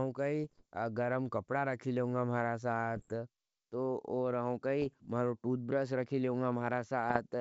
हम कही, गरम कपडा रखे लेंगा मारा साथ, तो और हम कही, मेरो टूद्ब्रस रखे लेंगा मारा साथ,